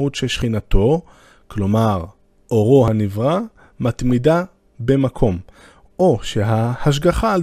ששכינתו, כלומר אורו הנברא, מתמידה במקום. או שההשגחה על